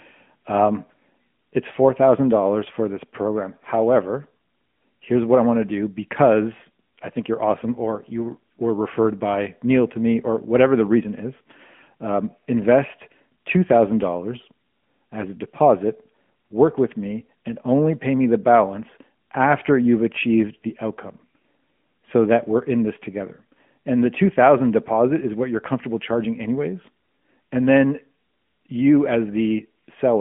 Um, it's $4,000 for this program. However, here's what I want to do because I think you're awesome, or you were referred by Neil to me, or whatever the reason is. Um, invest $2,000 as a deposit, work with me, and only pay me the balance after you've achieved the outcome so that we're in this together and the 2000 deposit is what you're comfortable charging anyways and then you as the seller